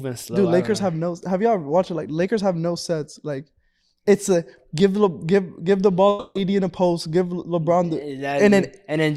slow. Dude, Lakers have no. Have y'all watched it? Like Lakers have no sets. Like it's a give Le, give give the ball AD in a post, give LeBron the, and then and then